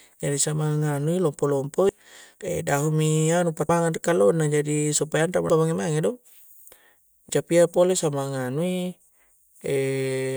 jadi samanga' anui' lompo-lompoi' pe' daungmi ya anu pattambangan' ri kallongna, jadi supaya anremo lampa mange-mange do capia pole sammang' nganui e'